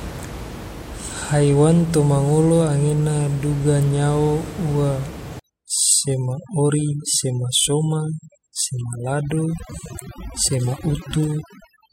Haiwan toma ngolo anggena duga nyao ua, sema ori, sema soma, sema lado, sema utu,